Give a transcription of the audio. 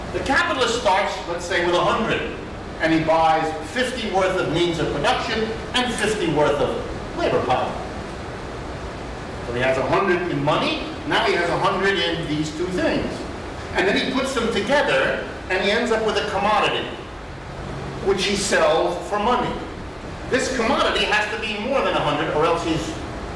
The capitalist starts, let's say, with 100, and he buys 50 worth of means of production and 50 worth of labor power. So he has 100 in money, now he has 100 in these two things. And then he puts them together and he ends up with a commodity, which he sells for money. This commodity has to be more than 100 or else he's